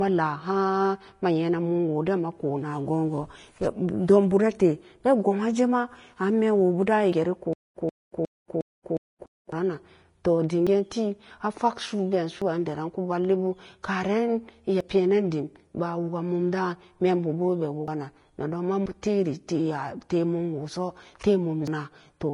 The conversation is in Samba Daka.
la'a ha'an ma nyenan mumwo denmo ko'on-nago'on-go dumbu rate ego'anjema on memwobu da'an egeri ko'on bugwaran-nan to timge enti afag su'u be'en su'an deran ku vallibu karan iya penan dim bawugan mum da'an membu ba bewuga-nan nedon membu-teri te'a temumwoso temumsena to